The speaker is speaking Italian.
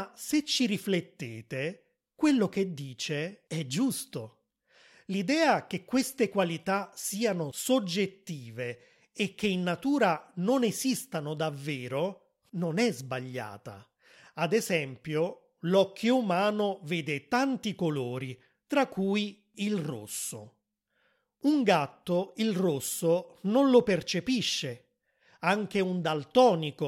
se ci riflettete, quello che dice è giusto. L'idea che queste qualità siano soggettive e che in natura non esistano davvero non è sbagliata. Ad esempio, l'occhio umano vede tanti colori, tra cui il rosso. Un gatto il rosso non lo percepisce, anche un daltonico